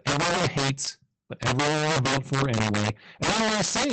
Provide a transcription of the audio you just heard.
everyone hates, but everyone will vote for anyway. And then they say,